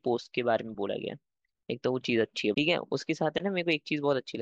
post के बारे में बोला गया एक तो वो चीज अच्छी है ठीक है उसके साथ है ना मेरे को एक चीज बहुत अच्छी